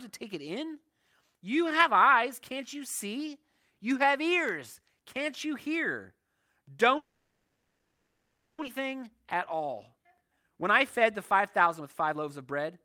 to take it in? You have eyes, can't you see? You have ears, can't you hear? Don't anything at all? When I fed the 5,000 with five loaves of bread,